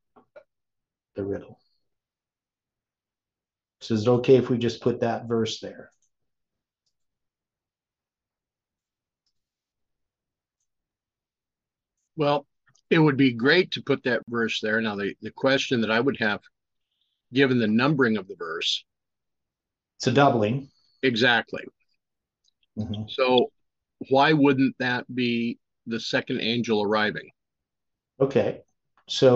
the riddle. So is it okay if we just put that verse there? Well, it would be great to put that verse there. Now, the, the question that I would have, given the numbering of the verse, it's a doubling. Exactly. Mm-hmm. So, why wouldn't that be the second angel arriving? Okay.